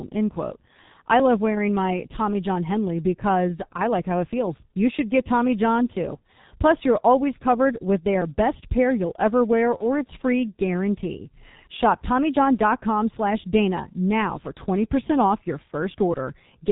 end quote. I love wearing my Tommy John Henley because I like how it feels. You should get Tommy John too. Plus, you're always covered with their best pair you'll ever wear or its free guarantee. Shop TommyJohn.com slash Dana now for 20% off your first order. Get